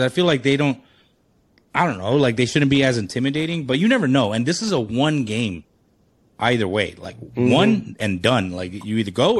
I feel like they don't. I don't know, like they shouldn't be as intimidating, but you never know. And this is a one game, either way, like mm-hmm. one and done. Like you either go